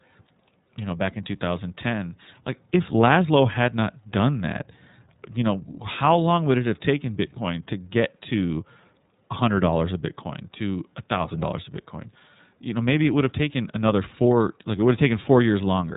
you know, back in 2010. Like, if Laszlo had not done that, you know, how long would it have taken Bitcoin to get to $100 a Bitcoin, to $1,000 a Bitcoin? You know, maybe it would have taken another four, like, it would have taken four years longer.